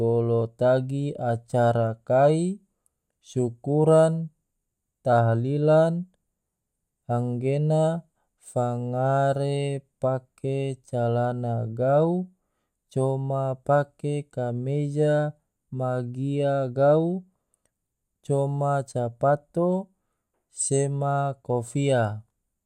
bolo tagi acara kai, sukuran, tahlilan, anggena fangare pake calana gau coma pake kameja ma gia gau, coma capato, sema kofia.